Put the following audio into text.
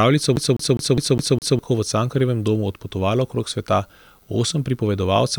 pravljico tako v Cankarjevem domu odpotovalo okrog sveta osem pripovedovalcev